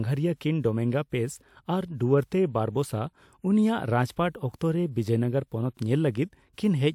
ᱥᱟᱸᱜᱷᱟᱨᱤᱭᱟᱹ ᱠᱤᱱ Domingo Paes ᱟᱨ ᱰᱩᱣᱟᱨᱛᱮ ᱵᱟᱨᱚᱵᱳᱥᱟ ᱩᱱᱤᱭᱟᱜ ᱨᱟᱡᱽᱯᱟᱴ ᱚᱠᱛᱚᱨᱮ ᱵᱤᱡᱚᱭᱱᱚᱜᱚᱨ ᱯᱚᱱᱚᱛ ᱧᱮᱞ ᱞᱟᱹᱜᱤᱫ ᱠᱤᱱ ᱦᱮᱡ